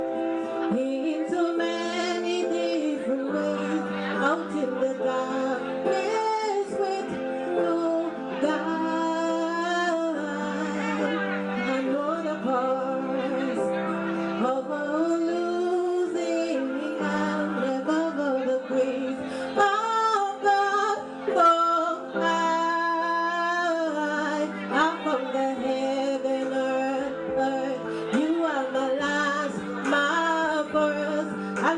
goodbye.